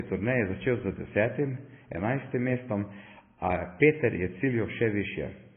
turneji začel z desetim, enajstim mestom, a Peter je ciljal še višje.